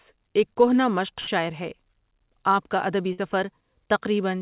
ایک کہنہ مشق شاعر ہے آپ کا ادبی سفر تقریبن